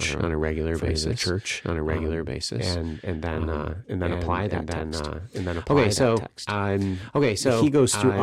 on a, for the church on a regular basis, um, and and then uh, and then apply that text. Okay, so